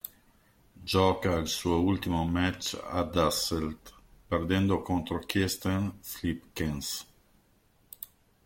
Gioca il suo ultimo match ad Hasselt, perdendo contro Kirsten Flipkens.